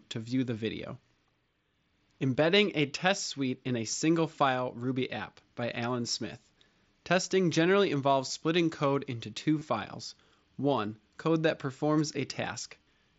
to view the video. Embedding a test suite in a single file Ruby app by Alan Smith. Testing generally involves splitting code into two files. One, code that performs a task